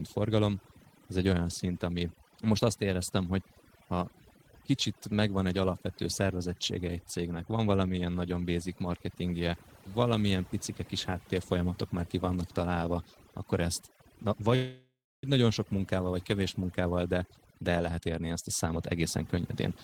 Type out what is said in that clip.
forgalom. Ez egy olyan szint, ami most azt éreztem, hogy ha kicsit megvan egy alapvető szervezettsége egy cégnek, van valamilyen nagyon basic marketingje, valamilyen picike kis háttérfolyamatok már ki vannak találva, akkor ezt na, vagy nagyon sok munkával, vagy kevés munkával, de, de el lehet érni ezt a számot egészen könnyedén.